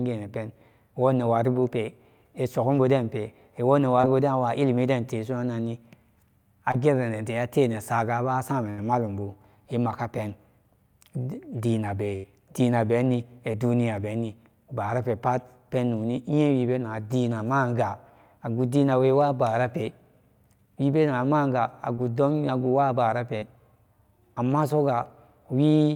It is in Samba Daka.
ajanginnenpe wone waribupe isogumbuden pe iwo newari buden awa ilimi buden tesoranni agerente atenan saga abasanen malumbu imagapén atenan saga abasanen malumbu imagapén dinabe dinabenni iduniya benni báárape pat benóóni iye wibena dinamaga agu dinawe wabape wibena maga agodon aguwa barape amma suga wi